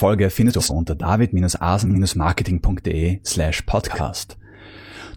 Folge findest du unter david-asen-marketing.de slash podcast.